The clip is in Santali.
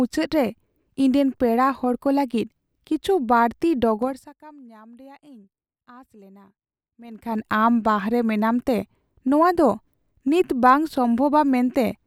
ᱢᱩᱪᱟᱹᱫ ᱨᱮ ᱤᱧᱨᱮᱱ ᱯᱮᱲᱟ ᱦᱚᱲ ᱠᱚ ᱞᱟᱹᱜᱤᱫ ᱠᱤᱪᱷᱩ ᱵᱟᱹᱲᱛᱤ ᱰᱚᱜᱚᱨ ᱥᱟᱠᱟᱢ ᱧᱟᱢ ᱨᱮᱭᱟᱜ ᱤᱧ ᱟᱸᱥ ᱞᱮᱱᱟ , ᱢᱮᱱᱠᱷᱟᱱ ᱟᱢ ᱵᱟᱦᱚᱨᱮ ᱢᱮᱱᱟᱢᱛᱮ ᱱᱚᱶᱟ ᱫᱚ ᱱᱤᱛ ᱵᱟᱝ ᱥᱚᱢᱵᱷᱚᱵᱟ ᱢᱮᱱᱛᱮ